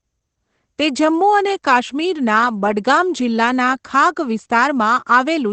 તે જમ્મુ અને કાશ્મીરના બડગામ જિલ્લાના ખાગ વિસ્તારમાં આવેલું